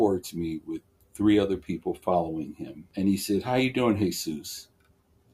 towards me with three other people following him. And he said, How you doing, Jesus?